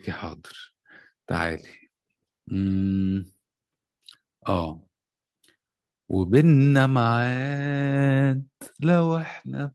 حاضر تعالي مم. آه وبيننا معاد لو احنا